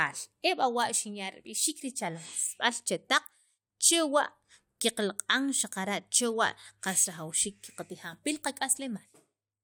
eb'awa' xinya' rib'ixiik richalajsab'al chetaq, chewa' qiqlaq'an xaqara'. chewa' qas rajawxiik qatijan pi li kak'aslemaal.